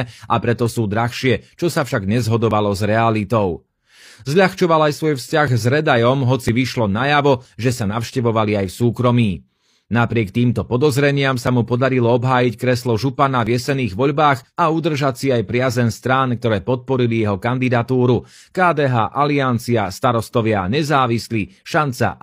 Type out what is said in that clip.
a preto sú drahšie, čo sa však nezhodovalo s realitou. Zľahčoval aj svoj vzťah s Redajom, hoci vyšlo najavo, že sa navštevovali aj v súkromí. Napriek týmto podozreniam sa mu podarilo obhájiť kreslo Župana v jesených voľbách a udržať si aj priazen strán, ktoré podporili jeho kandidatúru. KDH, Aliancia, Starostovia, Nezávislí, Šanca